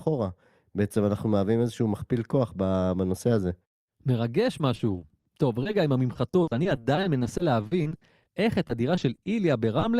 אחורה. בעצם אנחנו מהווים איזשהו מכפיל כוח בנושא הזה. מרגש משהו. טוב, רגע עם הממחטות, אני עדיין מנסה להבין איך את הדירה של איליה ברמלה